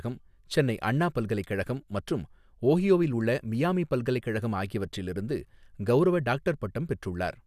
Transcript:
சென்னை அண்ணா பல்கலைக்கழகம் மற்றும் ஓஹியோவில் உள்ள மியாமி பல்கலைக்கழகம் ஆகியவற்றிலிருந்து கெளரவ டாக்டர் பட்டம் பெற்றுள்ளார்.